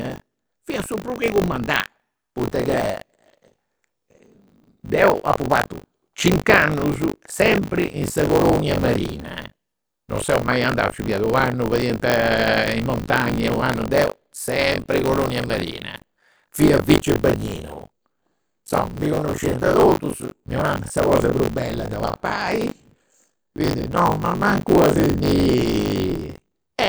fia su chi prus cumandau, poita, deu apu fatu cinc'annus in sa colonia marina. Non seu mai andau, nci fiat u' annu fadiant in montagna u'annu, deu sempri colonia marina. Fia vice bagnino, insoma mi connosciant totus, mi 'onant sa cosa prus bella de papai, quindi non ma mancu a si ndi.